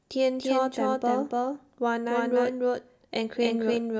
Tien Chor Temple Warna Road and Crane